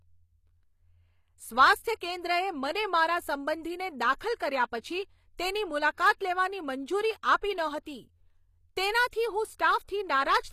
સ્વાસ્થ્ય કેન્દ્રએ મને મારા સંબંધીને દાખલ કર્યા પછી તેની મુલાકાત લેવાની મંજૂરી આપી નહોતી. તેનાથી હું સ્ટાફથી નારાજ